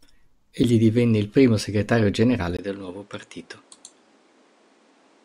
Egli divenne il primo Segretario Generale del nuovo partito.